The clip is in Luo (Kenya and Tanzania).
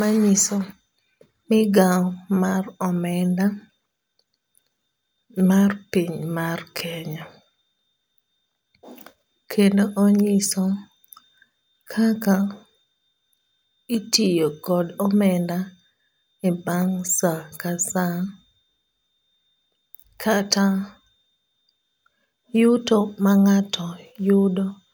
manyiso migao mar omenda mar piny mar Kenya. Kendo onyiso kaka itiyo kod omenda e bang' sa ka sa kata yuto ma ng'ato yudo